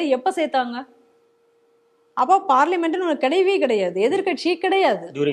எப்போ சேர்த்தாங்க அப்போ பார்லிமெண்ட்னு ஒன்று கிடையவே கிடையாது எதிர்கட்சி கிடையாது